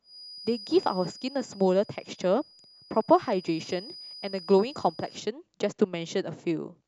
they give our skin a smoother texture proper hydration and a glowing complexion just to mention a few